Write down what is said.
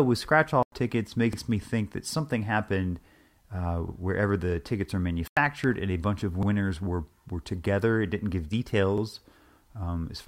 with scratch off tickets makes me think that something happened uh, wherever the tickets are manufactured and a bunch of winners were, were together. It didn't give details um, as